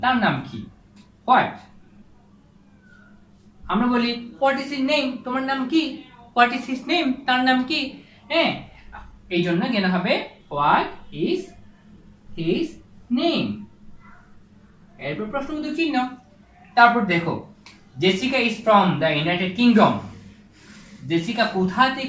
তার নাম কি হোয়াট আমরা বলি হোয়াট ইজ হিজ নেম তোমার নাম কি হোয়াট ইজ হিজ নেম তার নাম কি হ্যাঁ এই জন্য কেন হবে হোয়াট ইজ হিস নেম এরপর প্রশ্ন চিহ্ন তারপর দেখো Jessica is from the United Kingdom Jessica কোথা থেকে